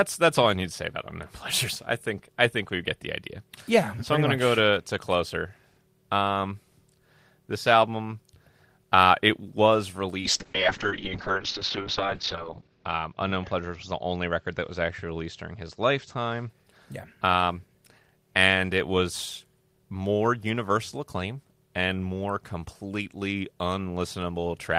that's that's all I need to say about unknown pleasures. I think I think we get the idea. Yeah. So I'm going to go to to closer. Um, this album, uh, it was released after Ian Curtis's suicide, so um, Unknown Pleasures was the only record that was actually released during his lifetime. Yeah. Um, and it was more universal acclaim and more completely unlistenable